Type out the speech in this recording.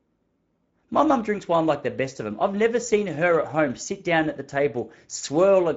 My mum drinks wine like the best of them. I've never seen her at home sit down at the table, swirl a